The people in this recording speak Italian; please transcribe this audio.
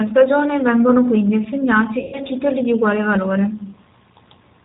stagione vengono quindi assegnati titoli di uguale valore.